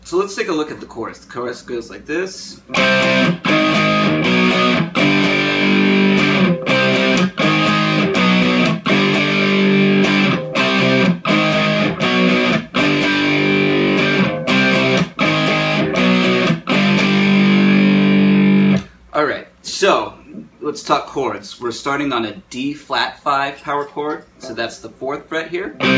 So let's take a look at the chorus. The chorus goes like this. Alright, so let's talk chords. We're starting on a D flat 5 power chord, so that's the 4th fret here.